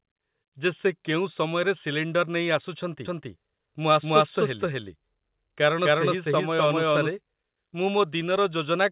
ଯେ ସେ କେଉଁ ସମୟରେ ସିଲିଣ୍ଡର୍ ନେଇ ଆସୁଛନ୍ତି, ମୁଁ ଆଶ୍ୱସ୍ତ ହେଲି, କାରଣ ସେହି ସମୟ ଅନୁସାରେ ମୁଁ ମୋ ଦିନର ଯୋଜନା